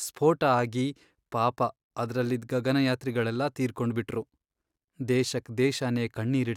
ಸ್ಫೋಟ ಆಗಿ ಪಾಪ ಅದ್ರಲ್ಲಿದ್ ಗಗನಯಾತ್ರಿಗಳೆಲ್ಲ ತೀರ್ಕೊಂಡ್ಬಿಟ್ರು.. ದೇಶಕ್ ದೇಶನೇ ಕಣ್ಣೀರಿಡ್ತಿದೆ.